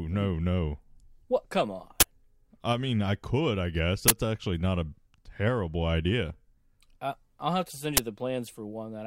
no, no. What? Come on. I mean, I could, I guess. That's actually not a terrible idea. I'll have to send you the plans for one that